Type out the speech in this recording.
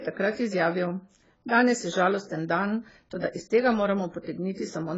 takrat izjavil: "Danes je žalosten dan, toda iz tega moramo potegniti samo